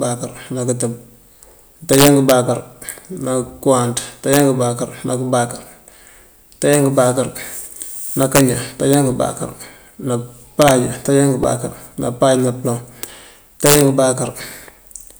ngёbáakёr nákёtёb, ngёntáajá ngёbáakёr nákёwáanţ, ngёntáajá ngёbáakё ná kёbáakёr, ngёntáajá ngёbáakёr kañan, ngёntáajá ngёbáakёr nápáaj, ngёntáajá ngёbáakёr nápáaj nápёloŋ, ngёntáajá ná kañan ngёbáakёr